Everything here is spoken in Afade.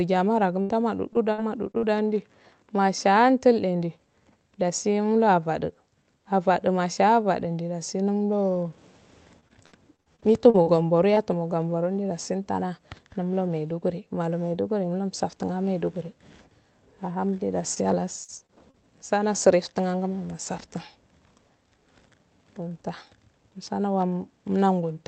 jama'aro gi umtudan madu du dan masha ah tildde dasi umllu afadu afadu masha ah dasi ndam duu mittuko galmburu ga mitumo galmburu dasi yatak n damillu maiduguri molu maiduguri umlu umsafttan ah maiduguri ah eh dasi halasu sana stenfugulmo mo sadttun nufttah sama